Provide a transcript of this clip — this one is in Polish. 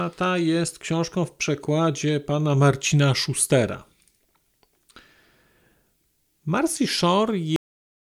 ta jest książką w przekładzie pana Marcina Schustera. Marcy Shore jest